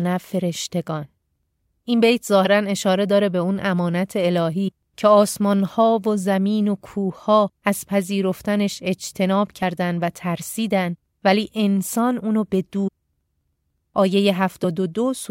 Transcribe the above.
نه فرشتگان. این بیت ظاهرا اشاره داره به اون امانت الهی که آسمانها و زمین و کوهها از پذیرفتنش اجتناب کردند و ترسیدن ولی انسان اونو به دوش آیه 72